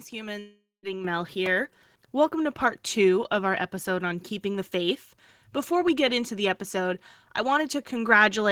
humans. Editing Mel here. Welcome to part two of our episode on keeping the faith. Before we get into the episode, I wanted to congratulate